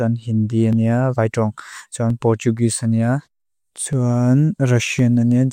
Hindi, Portuguese, Russian,